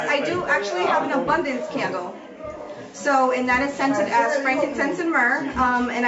right? I do actually have an abundance candle. So, and that is scented as frankincense and myrrh, um, and I